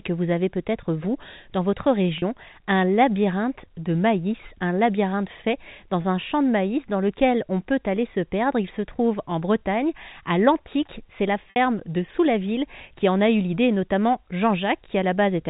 que vous avez peut-être vous dans votre région, un labyrinthe de maïs, un labyrinthe fait dans un champ de maïs dans lequel on peut aller se perdre. Il se trouve en Bretagne, à l'Antique, c'est la ferme de Sous-la-Ville qui en a eu l'idée, notamment Jean-Jacques, qui à la base est